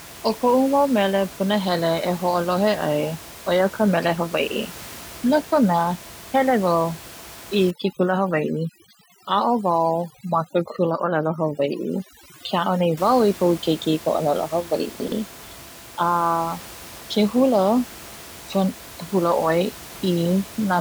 ʻo koʻu mau mele punahele e hoʻolohe ai ʻoia ka mele hawaiʻi. No ka mea, hele wau i ke kula hawaiʻi, aʻo wau ma ke kula ʻolelo hawaiʻi ke aʻo nei wau i kaʻu keiki i ka ʻolelo hawaiʻi, a ke hula, hula ʻoe ina